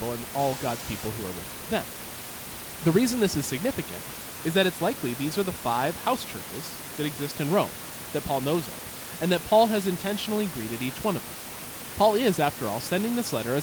and all God's people who are with them. The reason this is significant is that it's likely these are the five house churches that exist in Rome that Paul knows of, and that Paul has intentionally greeted each one of them. Paul is, after all, sending this letter as